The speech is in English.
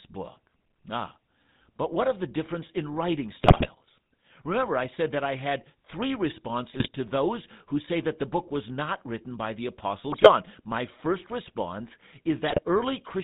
book. Ah, but what of the difference in writing styles? Remember, I said that I had three responses to those who say that the book was not written by the Apostle John. My first response is that early